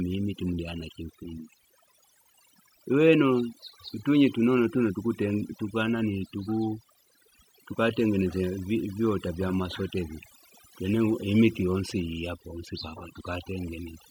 vyakunda kutenenezya visanzo vyakunda kutengenezya viota vya msote twene imiti yonsi iya ponsi papa tukatengeneza